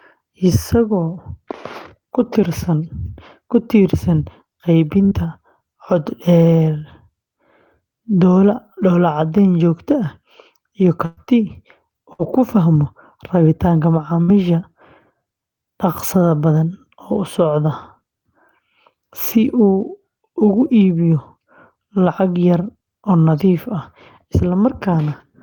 isagoo ku tiirsan qaybinta cod dheer, dhoolla-caddayn joogto ah, iyo karti uu ku fahmo rabitaanka macaamiisha dhaqsaha badan u socda, si uu ugu iibiyo lacag yar oo nadiif ah, isla markaana